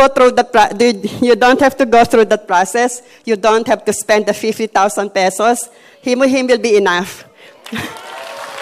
through that. you don't have to go through that process. You don't have to spend the 50,000 pesos. HemoHIM will be enough.